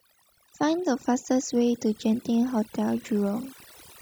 find the fastest way to Genting Hotel Jurong